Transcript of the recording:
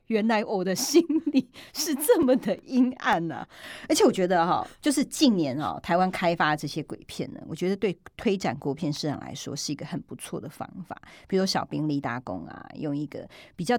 原来我的心里 是这么的阴暗呢，而且我觉得哈，就是近年哦，台湾开发这些鬼片呢，我觉得对推展国片市场来说是一个很不错的方法，比如《小兵立大功》啊，用一个比较